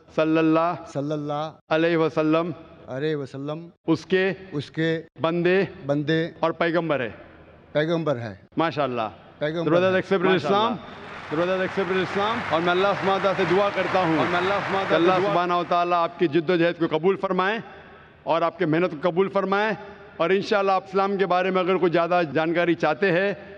सल्लल्लाहु सल्लल्लाहु अलैहि वसल्लम अरे वसल्लम उसके उसके बंदे बंदे और पैगंबर है पैगंबर है माशाल्लाह द इस्लाम और मैं अल्लाह सुबह से दुआ करता हूँ कि अल्लाह सुबहाना ताली आपकी जद्दोजहद को कबूल फरमाएँ और आपके मेहनत को कबूल फरमाएँ और इन आप इस्लाम के बारे में अगर कोई ज़्यादा जानकारी चाहते हैं